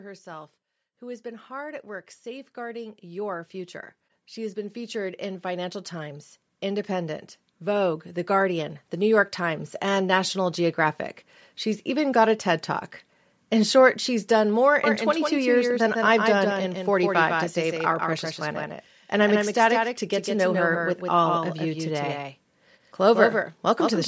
herself who has been hard at work safeguarding your future. She has been featured in Financial Times, Independent, Vogue, The Guardian, The New York Times, and National Geographic. She's even got a TED Talk. In short, she's done more in 22 years than I've done in 45 to save our precious planet. And I'm ecstatic to get to know her with all of you today. Clover, welcome to the